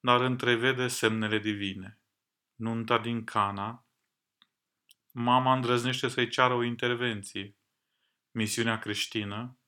dar întrevede semnele divine. Nunta din Cana, mama îndrăznește să-i ceară o intervenție. Misiunea creștină,